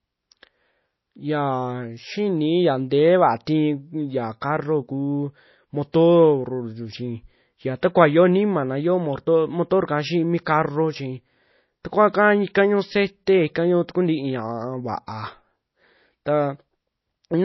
Yaa xiini ya ntee vaa ti'i ya carro kuu motor'ru chii xia takuvaa xioo nimana yoo moto motor ika xii mi carro chi tukuaka ika ñiu'u sete i'ika ñu'uu ta kuunti ñi'aa va'a, ta